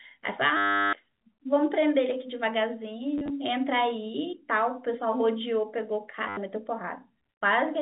Aí falou: vamos prender ele aqui devagarzinho, entra aí e tal. O pessoal rodeou, pegou o cara, meteu porrada. Quase que